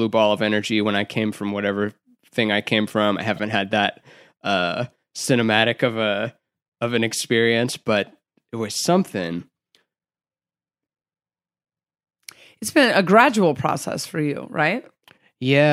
ball of energy, when I came from whatever thing I came from, I haven't had that uh, cinematic of a of an experience, but it was something. It's been a gradual process for you, right? Yeah,